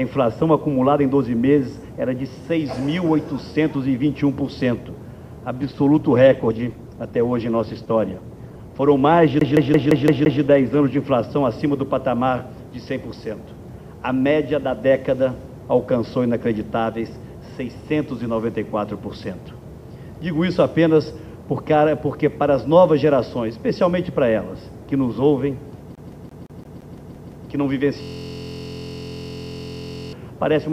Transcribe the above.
inflação acumulada em 12 meses era de 6.821%, absoluto recorde até hoje em nossa história. Foram mais de 10 anos de inflação acima do patamar de 100%. A média da década alcançou inacreditáveis 694%. Digo isso apenas porque para as novas gerações, especialmente para elas que nos ouvem, que não vivenciaram parece uma